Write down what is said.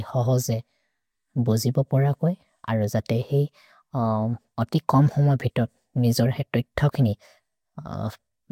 होहोजे बोजिबो पुर कोइ, अरो जते हेइ अतिक् कम् होमो बितोत् निजोर् हेतोइ थोकिनि